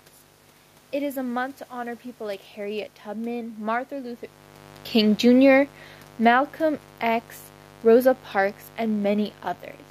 It is a month to honor people like Harriet Tubman, Martin Luther King Jr., Malcolm X, Rosa Parks, and many others.